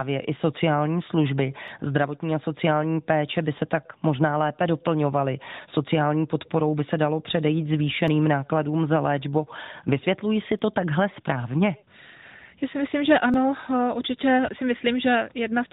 i sociální služby. Zdravotní a sociální péče by se tak možná lépe doplňovaly. Sociální podporou by se dalo předejít zvýšeným nákladům za léčbu. Vysvětlují si to takhle správně? Já si myslím, že ano. Eh, určitě si myslím, že jedna z